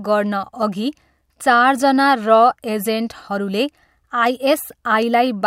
गर्नअघि, चारजना रअ एजेन्टहरूले आइएसआईलाई